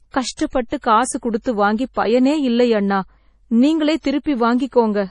கஷ்ட பட்டு காசு குடுத்து வாங்கி பயனே இல்லை அண்ணா , நீங்களே திருப்பி வாங்கிக்கோங்க